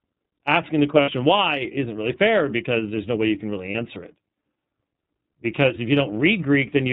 asking the question why isn't really fair because there's no way you can really answer it. Because if you don't read Greek, then